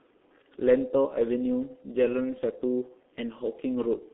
Lentor Avenue Jalan Satu and Hawkinge Road